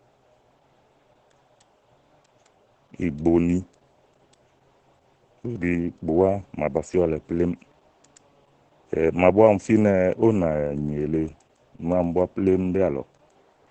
ìgbòni bù ɖi bùwá màa ba fíɔlɛ plémú màa búá ɔmi fínɛ ówò nanyì èle mámi búa plémú ɖíálɔ̀ɔ